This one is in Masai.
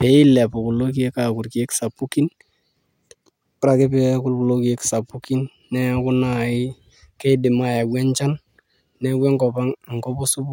pee ilepu kulo keek aaku irkeek sapukin ore ake pee eeku kulo keek sapukin neeku naai kiidim aayau enchan neeku enkop ang' enkop osupuko